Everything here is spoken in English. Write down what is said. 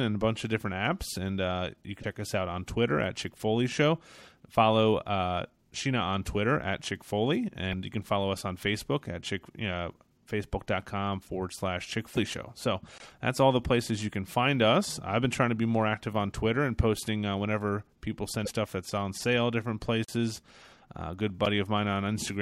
and a bunch of different apps. And uh, you can check us out on Twitter at Chick Foley Show. Follow uh, Sheena on Twitter at Chick Foley. And you can follow us on Facebook at Chick. Uh, Facebook.com forward slash Chick Foley Show. So that's all the places you can find us. I've been trying to be more active on Twitter and posting uh, whenever people send stuff that's on sale, different places a good buddy of mine on Instagram